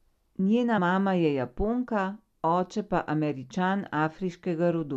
Njena mama je Japonka, oče pa Američan afriškega rodu.